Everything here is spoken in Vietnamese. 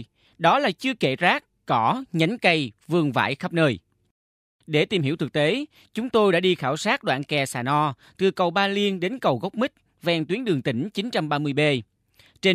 Đó là chưa kể rác, cỏ, nhánh cây, vương vải khắp nơi. Để tìm hiểu thực tế, chúng tôi đã đi khảo sát đoạn kè sà No từ cầu Ba Liên đến cầu Gốc Mít ven tuyến đường tỉnh 930B. Trên